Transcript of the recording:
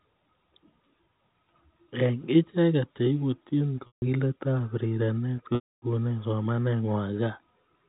Eng icheget cheibutyin kogelietab rirenet kobekune somanengwai gaa